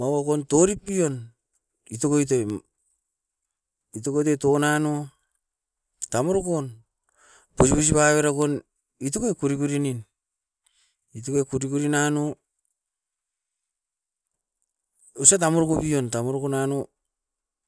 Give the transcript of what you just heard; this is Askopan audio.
Maua kon tiripion itokoitoi tounano tamurukun kosikosi baberakon utukoi korikori nin. Utukoi kori kori nanou osa tamoroko bion tamoroko nanou